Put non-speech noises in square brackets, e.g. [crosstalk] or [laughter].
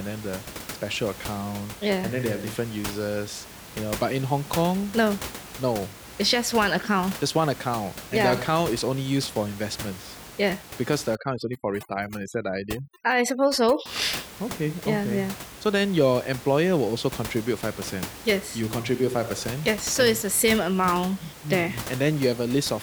and then the special account. Yeah. And then they have different users. You know, but in Hong Kong. No. No. It's just one account. Just one account. And yeah. the account is only used for investments. Yeah. Because the account is only for retirement. Is that the idea? I suppose so. Okay. [laughs] Okay. Yeah. yeah. So then your employer will also contribute 5%. Yes. You contribute 5%. Yes. So it's the same amount there. Mm. And then you have a list of